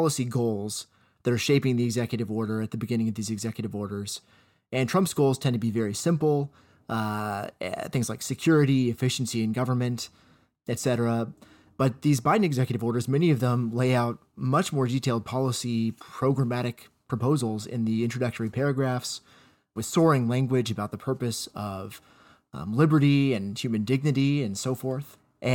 policy goals that are shaping the executive order at the beginning of these executive orders. And Trump's goals tend to be very simple uh, eh, things like security, efficiency in government, etc. But these Biden executive orders, many of them lay out much more detailed policy programmatic proposals in the introductory paragraphs with soaring language about the purpose of um, liberty and human dignity and so forth.